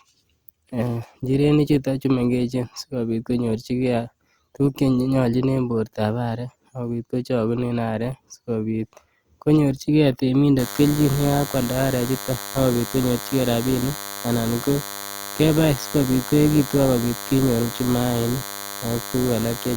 njirenichuton chumeng'echen sikobit konyorchike tukuk chenyolchin en bortab arek ak kobit kochokunen arek sikobit konyorchike temindet kelchin yekakwalda arechuton ak kobit konyorchike rabbinik anan ko kebai sikobit koekitu ak kobit kenyorchi mainik ak tukuk alak